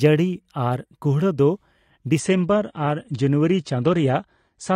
ᱡᱟᱹᱲᱤ ᱟᱨ ᱠᱩᱦᱲᱟᱹ ᱫᱚ ᱰᱤᱥᱮᱢᱵᱚᱨ ᱟᱨ ᱡᱚᱱᱩᱣᱟᱨᱤ ᱪᱟᱸᱫᱳ ᱨᱮᱭᱟᱜ